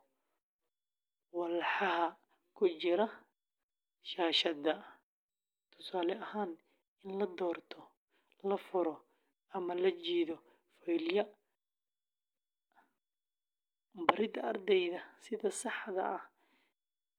walxaha ku jira shaashadda, tusaale ahaan, in la doorto, la furo ama la jiido faylal. Barida ardayda sida saxda ah